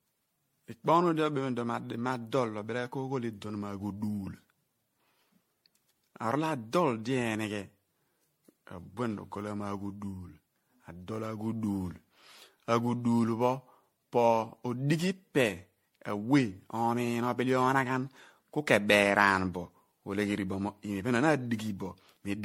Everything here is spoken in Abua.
ikpi ohnu di obem mo adima adol r'obile ghan ko oghol mo aghuudul orol adol di enighe, abuan rokol ghan mo aghuudul, adol aghuudul, aghuudul pho po igho ipe awe omiin obile onaghan ku ke beeraara bo olegheri bo mo ii iphen mi radighi bo